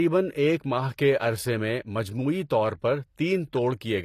ایک ماہ کے عرصے میں مجموعی طور پر تین توڑ کئے